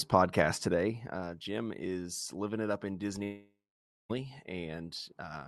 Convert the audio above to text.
podcast today. Uh, Jim is living it up in Disneyland family. And uh,